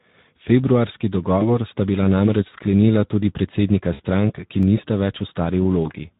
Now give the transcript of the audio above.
Februarski dogovor sta bila namreč sklenila tudi predsednika strank, ki nista več v stari vlogi.